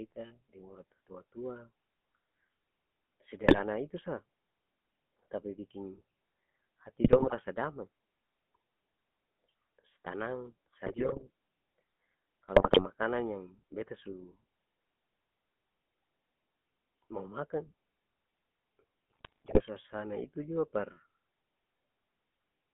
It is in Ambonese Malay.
deng orang ta tua-tua sederhana itu sa tapi biking hati dong rasa damai su tanang, sajo kalo ada makanang yang beta su mo makan deng suasana itu jua par